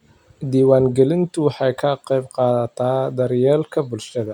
Diiwaangelintu waxay ka qaybqaadataa daryeelka bulshada.